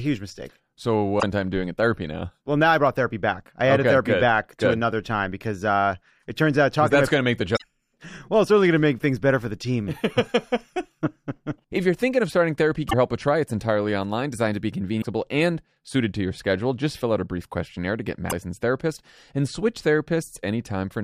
huge mistake. So, spend time doing at therapy now? Well, now I brought therapy back. I added okay, therapy good, back to another time because uh, it turns out talking. That's going to make the jokes well, it's certainly going to make things better for the team. if you're thinking of starting therapy, BetterHelp a try. It's entirely online, designed to be convenient, flexible, and suited to your schedule. Just fill out a brief questionnaire to get matched licensed therapist and switch therapists anytime for